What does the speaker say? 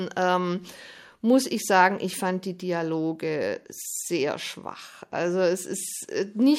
ähm, muss ich sagen, ich fand die Dialoge sehr schwach. Also es ist äh, nicht